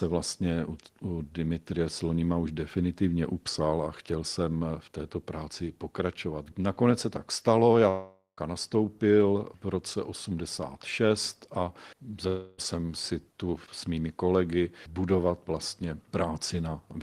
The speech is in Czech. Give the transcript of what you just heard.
vlastně u, u Dimitrie Slonima už definitivně upsal a chtěl jsem v této práci pokračovat. Nakonec se tak stalo, já nastoupil v roce 86 a jsem si tu s mými kolegy budovat vlastně práci na